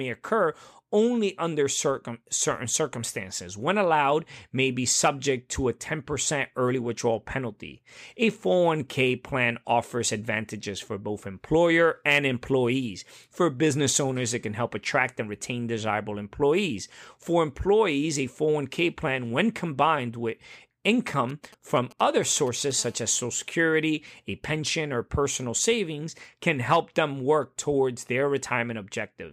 may occur only under circum, certain circumstances. When allowed, may be subject to a 10% early withdrawal penalty. A 401k plan offers advantages for both employer and employees. For business owners, it can help attract and retain desirable employees. For employees, a 401k plan, when combined with Income from other sources such as Social Security, a pension, or personal savings can help them work towards their retirement objectives.